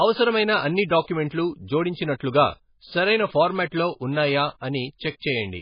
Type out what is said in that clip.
అవసరమైన అన్ని డాక్యుమెంట్లు జోడించినట్లుగా, సరైన ఫార్మెట్ల్లో ఉన్నాయా అని చెక్ చేయండి.